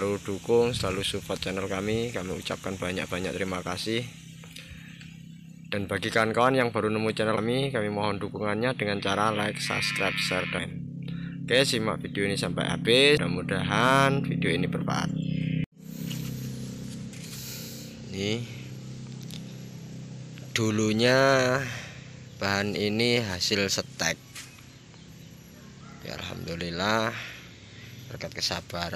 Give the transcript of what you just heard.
dukung, selalu support channel kami. Kami ucapkan banyak-banyak terima kasih. Dan bagi kawan-kawan yang baru nemu channel kami, kami mohon dukungannya dengan cara like, subscribe, share, dan komen. Oke, simak video ini sampai habis. Mudah-mudahan video ini bermanfaat. Nih dulunya bahan ini hasil setek ya Alhamdulillah berkat kesabaran